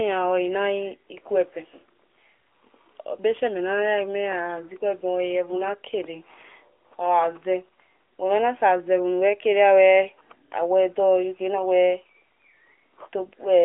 yan onie igu eben, ebe ze nime na zi igue ben ole ebhini mekere uwe mhan sabozi ebhonuwe keme awe mhan sabozi ebhonuwekere uwe ado yughe enawe